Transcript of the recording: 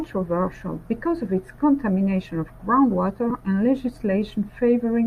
controversial because of its contamination of groundwater and legislation favoring